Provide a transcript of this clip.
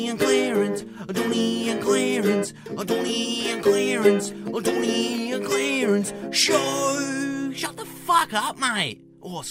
and Clarence, Donny and Clarence, Donny and Clarence, Donny and Clarence show. Shut the fuck up, mate. Oh,